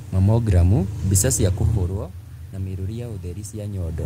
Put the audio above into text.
Mamogram :Mbica cia kũhũrwo na mĩrũri ya ũtheri cia nyondo.